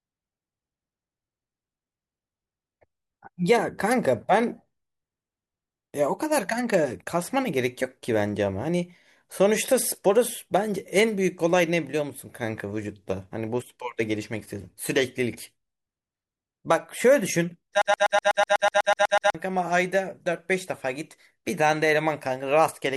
Ya kanka ben Ya o kadar kanka kasmana gerek yok ki bence ama hani sonuçta sporu s- bence en büyük olay ne biliyor musun kanka vücutta? Hani bu sporda gelişmek istedim. Süreklilik. Bak şöyle düşün. Sen kanka ama ayda dört beş defa git. Bir tane de eleman kanka rastgele